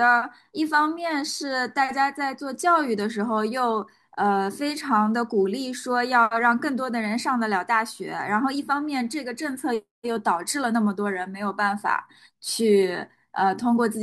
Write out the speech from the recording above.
得，一方面是大家在做教育的时候又，呃非常的鼓励说要让更多的人上得了大学，然后一方面这个政策又导致了那么多人没有办法去呃通过自己